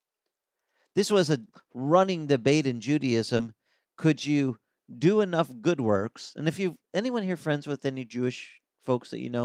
This was a running debate in Judaism. Could you do enough good works? And if you anyone here friends with any Jewish folks that you know,